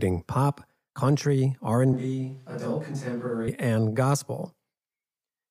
pop, country, R&B, adult contemporary, and gospel.